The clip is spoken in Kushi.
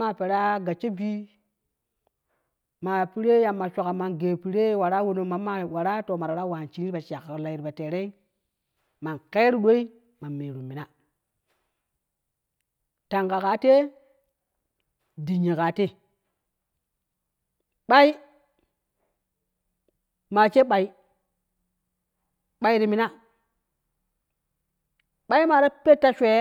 pera gassho bii maa pire yamma shugan man gee pire wara wono mamma wara ma ta wara waan shinii ti po shakloi tipo teerei man keru doi man merun mina tanga ka te dinyi ka te ɓai, maa she ɓai, ɓai ti mina ɓai maa ta pet ta swe